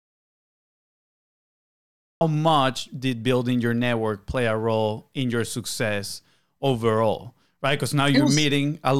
growing. much did building your network play a role in your success overall? right? Because now you're was, meeting a